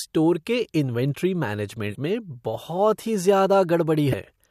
Store के inventory management में बहुत ही ज्यादा गड़बड़ी है।